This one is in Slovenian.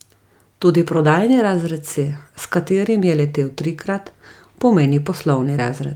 Tudi prodajni razred C, s katerim je letel trikrat, pomeni poslovni razred.